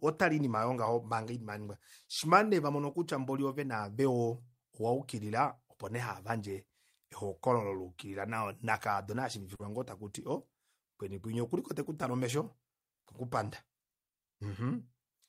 otale iinima aayo manga shima nee vamono kutya mboli ove naaveyo owoukilila opo nee hanyadje ehokololo laukilila nakaadona ashiivifilwa ngoo takuti oo mukweni kunya okuliko tekutale omesho okwe kupanda ummh